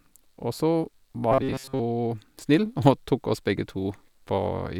Og så var de så snill og tok oss begge to på i